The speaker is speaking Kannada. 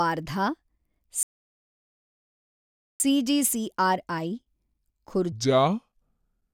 Wardha, CGCRI, Khurja, VN